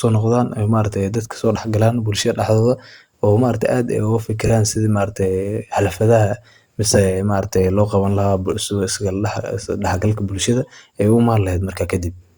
ugasonoqdan, dadka sodax galan bulshadha daxdodha, ooa ad ay ugufikiran sidhi xalfadaha mise loqabani lahay isdaxgalka bulshadha ay uimani laheed markas kadiib.